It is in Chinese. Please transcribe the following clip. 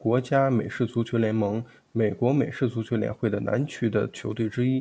国家美式足球联盟美国美式足球联会的南区的球队之一